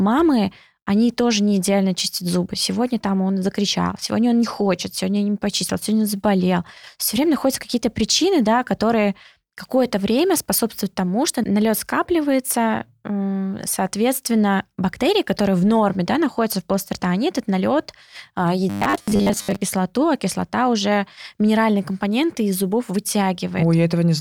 Мамы они тоже не идеально чистят зубы. Сегодня там он закричал, сегодня он не хочет, сегодня не почистил, сегодня он заболел. Все время находятся какие-то причины, да, которые какое-то время способствует тому, что налет скапливается, соответственно, бактерии, которые в норме да, находятся в полости рта, они этот налет а, едят, выделяют свою кислоту, а кислота уже минеральные компоненты из зубов вытягивает. Ой, я этого не